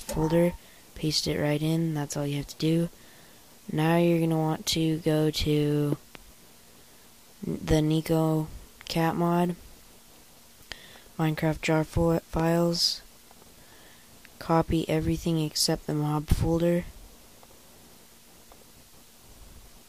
folder paste it right in. That's all you have to do. Now you're going to want to go to the Nico cat mod, Minecraft jar files, copy everything except the mob folder,